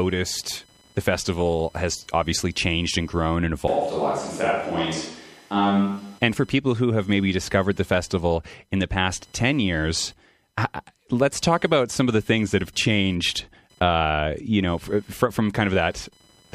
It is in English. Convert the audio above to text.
noticed the festival has obviously changed and grown and evolved a lot since that point. Um, and for people who have maybe discovered the festival in the past 10 years, let's talk about some of the things that have changed uh, you know, fr- from kind of that